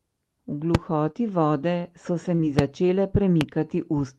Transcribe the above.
V gluhoti vode so se mi začele premikati